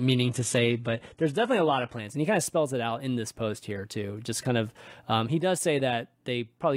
meaning to say. But there's definitely a lot of plans, and he kind of spells it out in this post here too. Just kind of, um, he does say that they probably